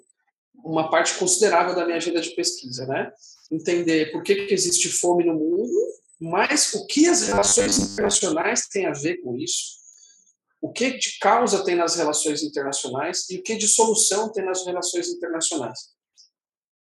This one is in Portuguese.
uma parte considerável da minha agenda de pesquisa, né? Entender por que, que existe fome no mundo, mas o que as relações internacionais têm a ver com isso, o que de causa tem nas relações internacionais e o que de solução tem nas relações internacionais.